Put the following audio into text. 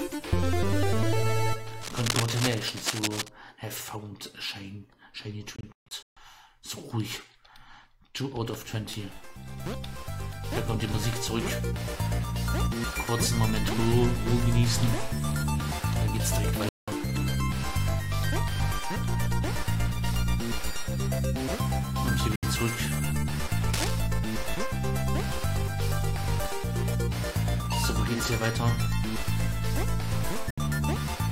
congratulations, you have found a shiny, shiny trinket. So ruhig. 2 out of 20. Da kommt die Musik zurück. Kurzen Moment Ruhe, Ruhe genießen. Dann geht's direkt weiter. Und hier wieder zurück. So, wo geht's hier weiter?